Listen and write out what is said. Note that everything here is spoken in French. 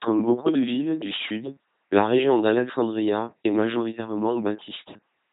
Comme beaucoup de villes du Sud, la région d'Alexandria est majoritairement baptiste.